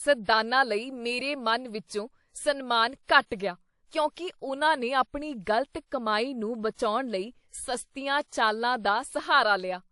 ਸਿਆਸਤਦਾਨਾਂ ਲਈ ਮੇਰੇ ਮਨ ਵਿਚੋਂ ਸਨਮਾਨ ਘੱਟ ਗਿਆ ਕਿਉਂਕਿ ਉਨ੍ਹਾਂ ਨੇ ਆਪਣੀ ਗ਼ਲਤ ਕਮਾਈ ਨੂੰ ਬਚਾਉਣ ਲਈ ਸਸਤੀਆਂ ਚਾਲਾਂ ਦਾ ਸਹਾਰਾ ਲਿਆ।